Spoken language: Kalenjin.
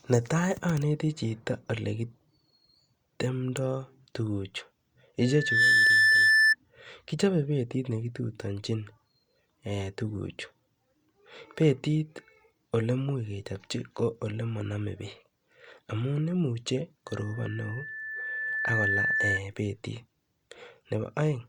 Ne tai, aneti chito ole kitemdai tugucho. Ichchechu ko Karandela. Kichope bedit ne kitutanchin tuguchu. Bedit ole much kechapchi ko ole much ma name peek amun imuche koropon neo ako la bedit. Nepo aeng'